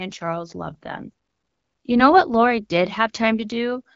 and Charles loved them. You know what Lori did have time to do?